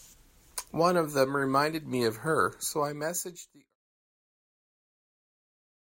One of them reminded me of her, so I messaged the artist and bought it for her.